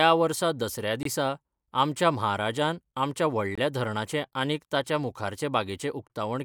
त्या वर्सा दसऱ्या दिसाआमच्या म्हाराजान आमच्या व्हडल्या धरणाचें आनीक ताच्या मुखारचे बागेचें उक्तावण